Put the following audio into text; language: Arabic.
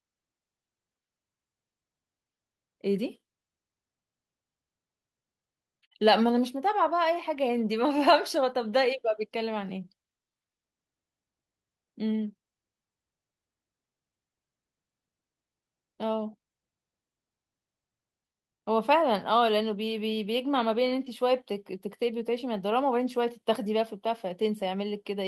ايه دي لا ما انا مش متابعه بقى اي حاجه هندي ما فهمش هو طب ده ايه بقى بيتكلم عن ايه امم اه هو فعلا اه لانه بي بي بيجمع ما بين ان انت شويه بتك... بتكتبي وتعيشي من الدراما وبين شويه تتاخدي بقى في بتاع فتنسى يعمل لك كده ايه